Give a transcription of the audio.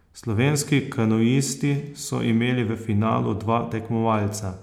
Slovenski kanuisti so imeli v finalu dva tekmovalca.